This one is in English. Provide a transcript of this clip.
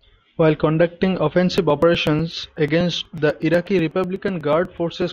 While conducting offensive operations against the Iraqi Republican Guard Forces